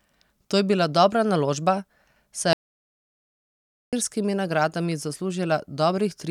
To je bila dobra naložba, saj turnirskimi nagradami zaslužila dobrih